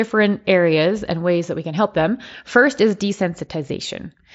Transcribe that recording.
different areas and ways that we can help them. First is desensitization.